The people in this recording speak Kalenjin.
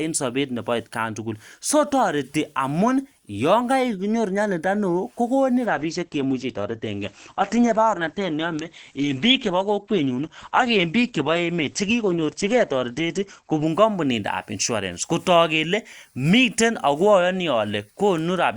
en sobet nebo etkan tukuk. So toreti amun yon kerinyoru yalilda neo kokonin rabishek cheimuche itoretengee, itinye baornatet neyome en bik chebo kokwenyun ak en bik chebo emet chekikonyorchigee toretet tii kobun kompunitab insurance kotok kele miten ako oyonii ole konu